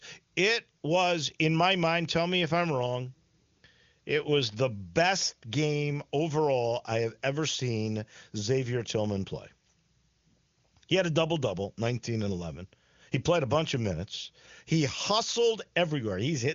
It was, in my mind, tell me if I'm wrong, it was the best game overall I have ever seen Xavier Tillman play. He had a double double, 19 and 11. He played a bunch of minutes. He hustled everywhere. He's